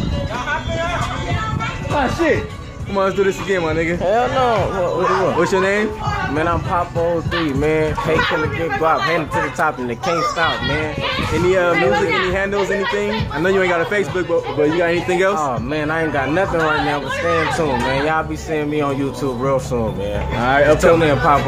Ah, shit. Come on, let's do this again, my nigga. Hell no. What, what What's your name? Man, I'm Pop03, man. Hey, killer, get guap. Hand to the top and it can't stop, man. Any uh, music, any handles, anything? I know you ain't got a Facebook, but, but you got anything else? Oh, man, I ain't got nothing right now, but stay tuned, man. Y'all be seeing me on YouTube real soon, man. All right, up tell then, Pop03.